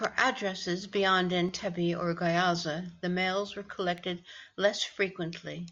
For addresses beyond Entebbe or Gayaza the mails were collected less frequently.